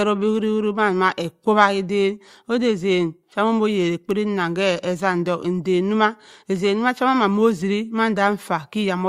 wuru wuru manda e kowa kadaan. Oda nndan sa mo yari apiri emman ke etzem dok nndan womma, nndan za mamre mo ziri manda afa ke iyamoyong